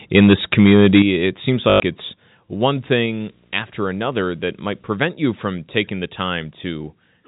in this community. It seems like it's one thing after another that might prevent you from taking the time to